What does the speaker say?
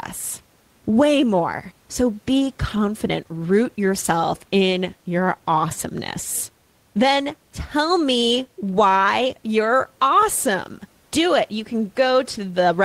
way more. So be confident, root yourself in your awesomeness. Then tell me why you're awesome. Do it. You can go to the